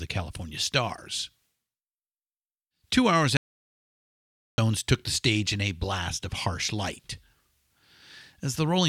the California stars. Two hours Stones took the stage in a blast of harsh light. As the Rolling